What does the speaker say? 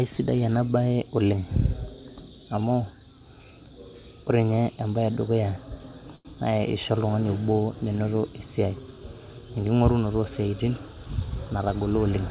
aisidai ena baye oleng amu ore nye embaye edukuya nae isho oltung'ani obo menoto esiai, enking'orunoto osiaitin natagolo oleng